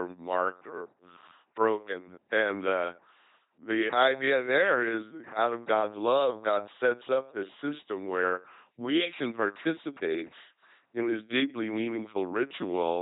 or marked or broken. And uh, the idea there is out of God's love, God sets up this system where we can participate in this deeply meaningful ritual